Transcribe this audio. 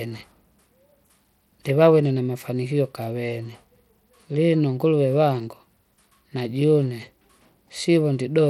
ndivawene namafanikio kawene, lino unguliwe wangu, najune, sivo ndidova,